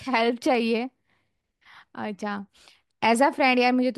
help चाहिए अच्छा as a friend यार मुझे